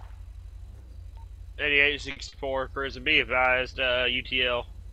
8864, Prison, be advised, uh, UTL.